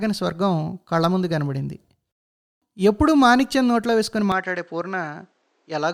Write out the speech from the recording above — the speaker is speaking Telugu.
ఎరగని స్వర్గం కళ్ళ ముందు కనబడింది ఎప్పుడూ మాణిక్యం నోట్లో వేసుకొని మాట్లాడే పూర్ణ